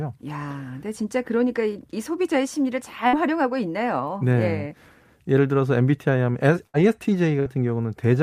야, 근데 진짜 그러니까 이, 이 소비자의 심리를 잘 활용하고 있네요. 네. 예. 예를 들어서 MBTI 하면 ISTJ 같은 경우는